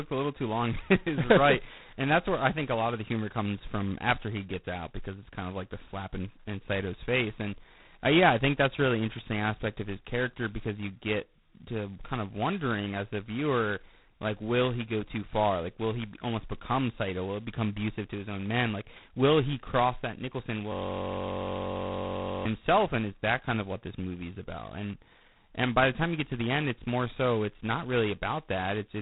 a little too long is right and that's where i think a lot of the humor comes from after he gets out because it's kind of like the slap in, in saito's face and uh, yeah i think that's really interesting aspect of his character because you get to kind of wondering as the viewer like, will he go too far? Like, will he almost become Saito? Will it become abusive to his own men? Like, will he cross that Nicholson? Will himself? And is that kind of what this movie's about? And and by the time you get to the end, it's more so it's not really about that. It's